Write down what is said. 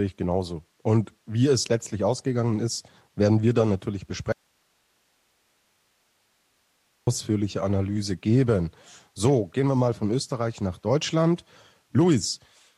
ich genauso. Und wie es letztlich ausgegangen ist, werden wir dann natürlich besprechen ausführliche Analyse geben. So, gehen wir mal von Österreich nach Deutschland. Luis,